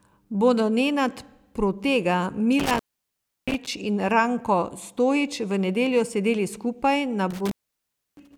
Bodo Nenad Protega, Milan in Ranko Stojić v nedeljo sedeli skupaj na